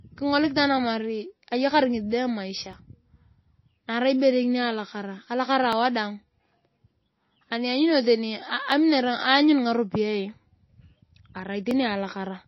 itaan atamaar ayakar ngesi dae emaisha arai alakara